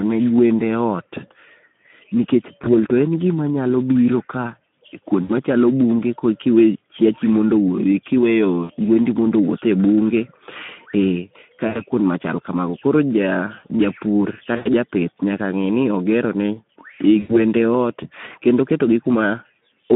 ni gwende ot nikech thuol to en gimanyalo biro ka, kwond machalo bunge kiweyo gwendi mondo owuoth e bunge, kata kuond machal kamago. Koro japur kata japith nyaka ng'ini ogero ne gwende ot kendo oketogi kuma